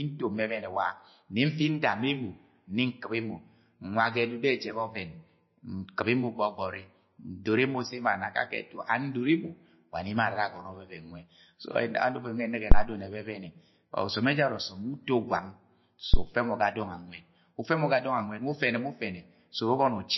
nto wa nẹ nfi nda ma emo nni nkɨp emo, nwa ga ẹdudu yẹ ẹjẹgẹ ọvẹn nkɨp emo gbọgbori, ndoro emo sẹ emo ana ga akakẹ ẹtu, and ndoro emo wa ne emo ane ara agọnọ ọvẹvẹn nwẹ so, ọvẹvẹn nwẹ ẹrẹ ẹnẹgẹ adọn ẹbẹbẹnẹ. Ọsọm ẹjara ọsọm wẹ uto gwang sẹ ufe mọ ga dọna anwed ufe mọ ga dọna anwed, ufẹnẹ ma ufẹnẹ sẹ uru ubọni